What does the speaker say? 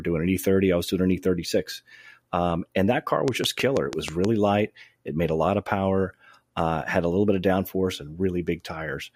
doing an E30, I was doing an E36. Um, and that car was just killer. It was really light. It made a lot of power, uh, had a little bit of downforce, and really big tires.